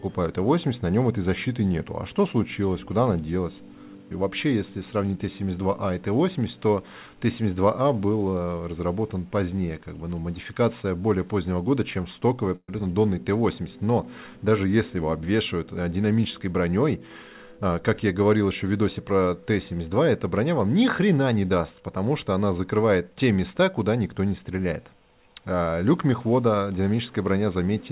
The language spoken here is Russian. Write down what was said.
покупают Т-80, на нем этой защиты нету. А что случилось? случилось, куда она делась. И вообще, если сравнить Т-72А а и Т-80, то Т-72А а был э, разработан позднее, как бы, ну, модификация более позднего года, чем стоковый абсолютно донный Т-80. Но даже если его обвешивают динамической броней, э, как я говорил еще в видосе про Т-72, эта броня вам ни хрена не даст, потому что она закрывает те места, куда никто не стреляет. А люк мехвода динамическая броня, заметьте,